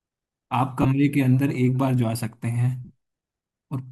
आप कमरे के अंदर एक बार जा सकते हैं और